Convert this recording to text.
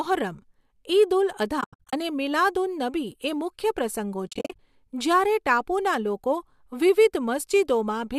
મોહર્રમ, ઈદ ઉલ અધા અને મિલાદ ઉન નબી એ મુખ્ય પ્રસંગો છે જ્યારે ટાપુના લોકો વિવિધ મસ્જિદોમાં